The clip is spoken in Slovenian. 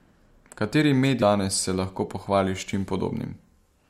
Kateri medij danes se lahko pohvali s čim podobnim?